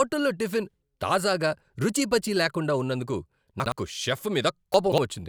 హోటల్లో టిఫిన్ తాజాగా, రుచీపచీ లేకుండా ఉన్నందుకు నాకు షెఫ్ మీద కోపమొచ్చింది.